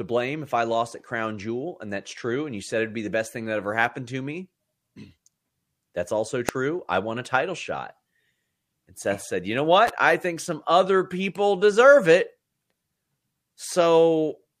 blame if I lost at Crown Jewel, and that's true. And you said it'd be the best thing that ever happened to me. That's also true. I want a title shot. And Seth said, You know what? I think some other people deserve it. So